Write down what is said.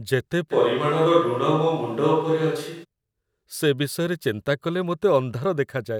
ଯେତେ ପରିମାଣର ଋଣ ମୋ ମୁଣ୍ଡ ଉପରେ ଅଛି, ସେ ବିଷୟରେ ଚିନ୍ତା କଲେ ମୋତେ ଅନ୍ଧାର ଦେଖାଯାଏ।